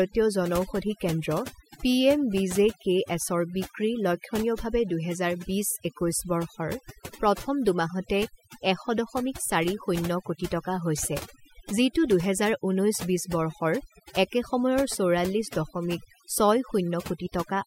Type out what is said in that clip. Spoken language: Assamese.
ভাৰতীয় জনষৌধি কেন্দ্ৰ P M B J K এছৰ বিক্ৰী লক্ষণীয়ভাৱে দুহেজাৰ বিছ একৈছ বৰ্ষৰ প্ৰথম দুমাহতে এশ দশমিক চাৰি শণ্য কোটি টকা হৈছে, যিটো দুহেজাৰ ঊনৈছ বিছ বৰ্ষৰ একে সময়ৰ চৌৰাল্লিছ দশমিক ছয় শূণ্য কোটি টকা